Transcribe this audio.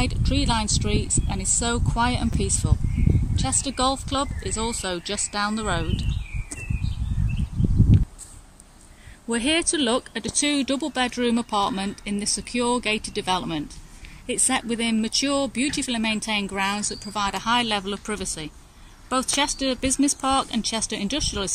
tree-lined streets and is so quiet and peaceful. Chester Golf Club is also just down the road. We're here to look at a two double bedroom apartment in this secure gated development. It's set within mature, beautifully maintained grounds that provide a high level of privacy. Both Chester Business Park and Chester Industrial